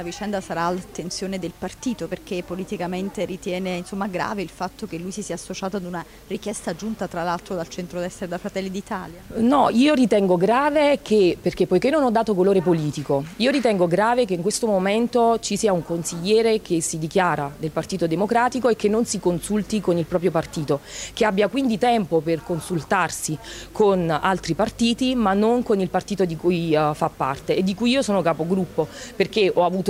vicenda sarà all'attenzione del partito perché politicamente ritiene insomma, grave il fatto che lui si sia associato ad una richiesta giunta tra l'altro dal centrodestra e da Fratelli d'Italia? No, io ritengo grave che, perché poiché non ho dato colore politico, io ritengo grave che in questo momento ci sia un consigliere che si dichiara del Partito Democratico e che non si consulti con il proprio partito, che abbia quindi tempo per consultarsi con altri partiti ma non con il partito di cui uh, fa parte e di cui io sono capogruppo perché ho avuto